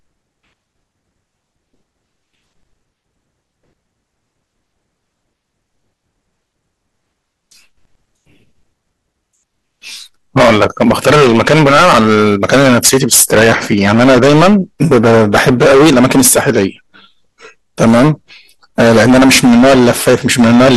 هقول لك بختار المكان بناء على المكان اللي نفسيتي بتستريح فيه يعني انا دايما ب- ب- بحب قوي الاماكن الساحلية تمام آه لان انا مش من النوع اللفاف مش من النوع اللي